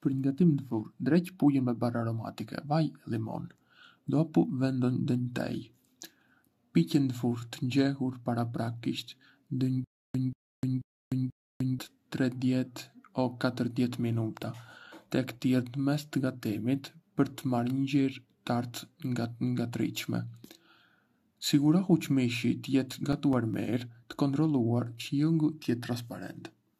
Për një gatim ndë furrë, ndreqë pulën me barra aromatike, vaj e limon, dhopu vendo ndë një tjel. Piqe ndë furrë të nxehur paraprakisht ndë rreth thridjet-di dizet minuta, të e kthyer ndë mes të gatimit për të marrë një ngjyrë të artë të njëtrajtshme. Sigurohu që mishi të jetë gatuar mirë të kontrolluar që lëngu të jetë trasparent.